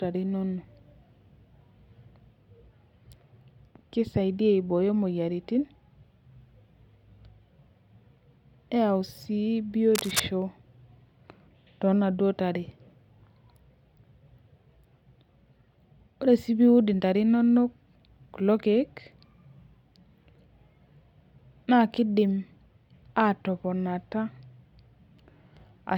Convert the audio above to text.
tare inonok kisaidia aiboyo moyiaritin , neyau sii biotisho tonaduo tare . Ore si piud intare inonok kulo kiek naa kidim atoponata